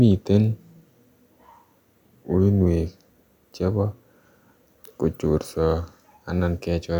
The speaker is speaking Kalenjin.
komiteen uinweek chebo kochoorsaa anan kechorenin